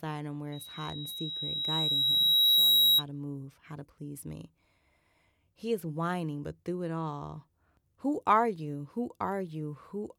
inside him where it's hot and secret, guiding him, showing him how to move, how to please me. He is whining, but through it all, who are you? Who are you? Who